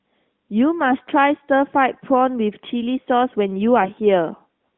you must try stir fried prawn with chili sauce when you are here